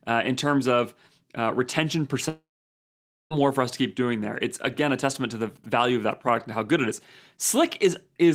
uh, in terms of uh, retention percentage. more for us to keep doing there. It's again a testament to the value of that product and how good it is. Slick is is